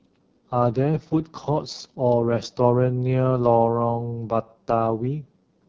are there food courts or restaurant near Lorong Batawi